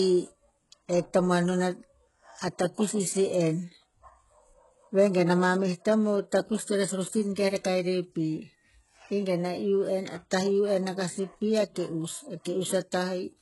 hek tamuan non a takuis i sih enn. Vengen ama moih tem a takuis to res rosin kehrakah irer pi. I gen a iuh enn, tah iuh enn rakah si pi a ke'us. Ke'us a tah